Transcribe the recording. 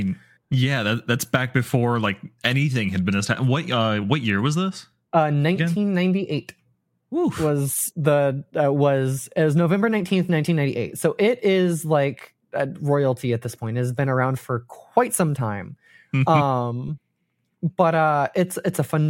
mean yeah that, that's back before like anything had been established what uh what year was this uh 1998 Oof. was the uh, was as november 19th 1998 so it is like royalty at this point it has been around for quite some time mm-hmm. um but uh, it's it's a